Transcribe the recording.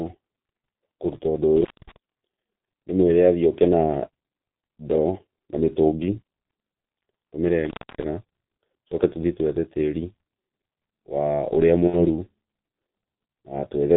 kũruta ũndũ ndĩmwĩre athiĩ oke na ndoo na mĩtũngi, tũmĩrenge wega, tũcoke tũthiĩ twethe tĩri wa ũrĩa mũnoru na twethe